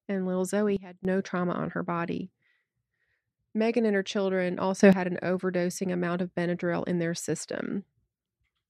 And little Zoe had no trauma on her body. Megan and her children also had an overdosing amount of Benadryl in their system.